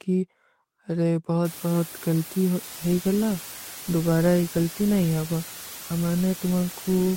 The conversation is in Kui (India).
ବହୁତ-ବହୁତ ଗଲ୍ତୀ ହୈ, ଦୁବାରା ଗଲ୍ତୀ ନହୀଂ ହୈ। ହମାନେ ତୁମକୋ